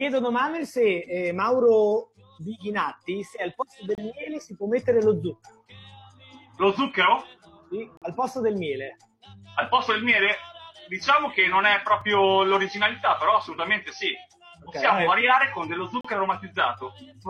Chiedono Manuel se eh, Mauro Vighinatti, se al posto del miele si può mettere lo zucchero. Lo zucchero? Sì, al posto del miele. Al posto del miele? Diciamo che non è proprio l'originalità, però assolutamente sì. Possiamo eh. variare con dello zucchero aromatizzato, come